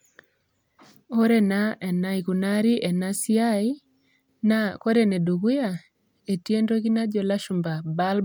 Oore naa enaikunari eena siai, naa oore enedukuya etii entoki najo ilashumba bulb